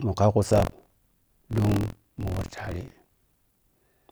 mu kaaw ku saaap don mu war fare